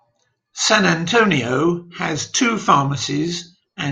San Antonio has two pharmacies and